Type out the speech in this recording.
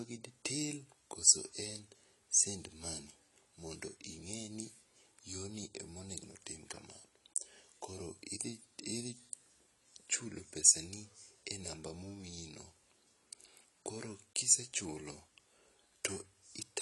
gi till kata send money , mondo inge ni yor ni e ma onego otim ka ma koo i ichulo pesa ni e namba ma omiyi no koro ki isechulo to